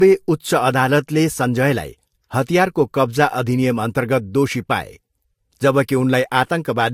उच्च अदालतले सञ्जयलाई हतियारको कब्जा अधिनियमअन्तर्गत दोषी पाए, जबकि उनलाई आतङ्कवादीका